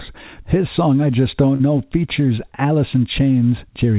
His song I Just Don't Know features Alice In Chains' Jerry